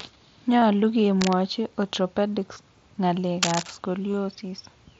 Nyolu any kemwachi Orthopedics ngalek ap scoliosis.